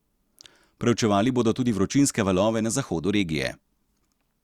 Preučevali bodo tudi vročinske valove na zahodu regije.